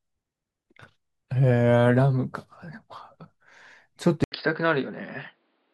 へえ、ラムか。ちょっと行きたくなるよね。